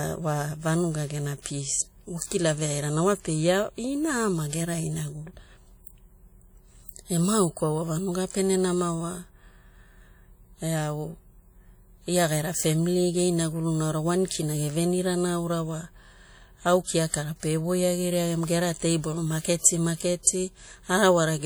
the wa vanuga gena peace wa kila veairana wape ia ina e ama gera inagulu. Ne ma'aukwaua vanuga pene nama wa eau ia gera family geinaguluna aura wanikina gevenirana aura wa, kiakara pe voi agiria gera teipolo maketi maketi, arawara